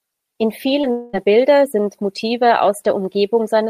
In vielen Bilder sind Motive aus der Umgebung seines